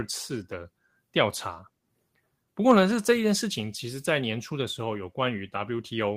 次的调查。不过呢，这这件事情其实，在年初的时候，有关于 WTO